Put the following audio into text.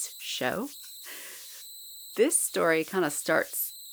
show? This story kind of starts